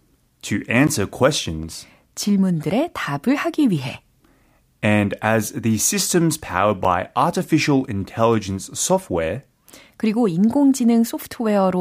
to answer questions 질문들의 답을 하기 위해 and as the systems powered by artificial intelligence software 그리고 인공지능 소프트웨어로